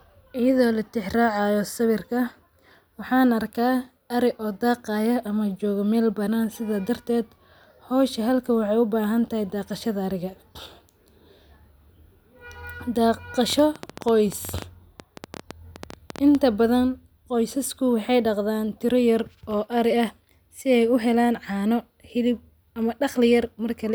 Iyadho latixi raacayo sawirka waaxan arka ari oo daagayo ama joogo meel banan sidha darteet hosha halka waxay ubahantahay daagishadha ariga. Dagasho qoys. Inta badhan qoysiska waxay dagadhan guri yaar oo ari aah si ay uhelaan; caano, xilib ama dagli yaar marki